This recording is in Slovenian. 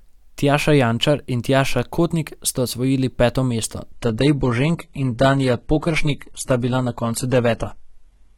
Tjaša Jančar in Tjaša Kotnik sta osvojili peto mesto, Tadej Boženk in Danijel Pokeršnik sta bila na koncu deveta.